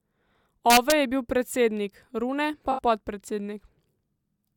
Ove je bil predsednik, Rune pa podpredsednik.